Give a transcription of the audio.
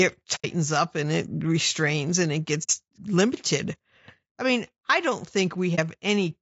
it tightens up and it restrains and it gets limited. I mean, I don't think we have any